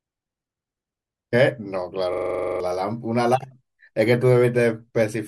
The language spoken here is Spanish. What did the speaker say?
¿Qué? No, claro La lám- una lá- Es que tú debes de especificar.